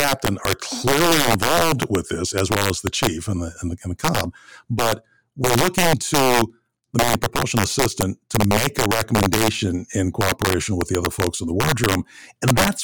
captain are clearly involved with this, as well as the chief and the, and the, and the cob. But we're looking to the main propulsion assistant to make a recommendation in cooperation with the other folks in the wardroom. And that's